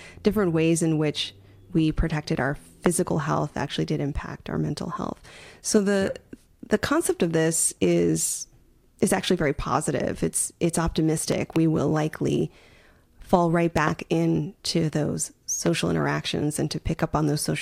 different ways in which we protected our physical health actually did impact our mental health. So the the concept of this is is actually very positive. It's it's optimistic. We will likely fall right back into those social interactions and to pick up on those social